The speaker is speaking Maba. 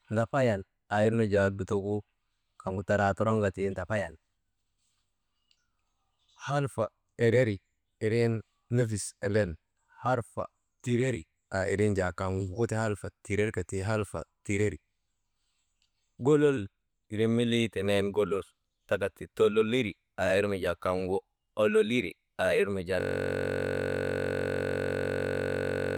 Ndafayan aa irnu jaa lutogu kaŋgu daraa toroŋka ti ndafayan, halfa ereri irin nefis nenen halfa tireri irin jaa kaŋgu ti halfa tirerka ti halfa tireri, golol irin milii tenen golol taka ti tololiri wirin jaa kaŋgu, ololiri aa irnu jaa